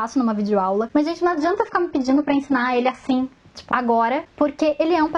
numa videoaula. Mas, gente, não adianta ficar me pedindo para ensinar ele assim, tipo, agora, porque ele é um